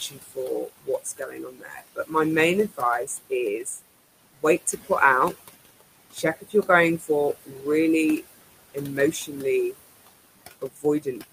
for what's going on there. But my main advice is wait to put out, check if you're going for really emotionally avoidant people